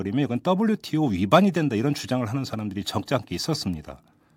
이건 WTO 위반이 된다 이런 주장을 하는 사람들이 적지 않게 있었습니다.